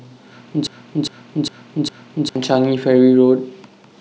and Changi Ferry Road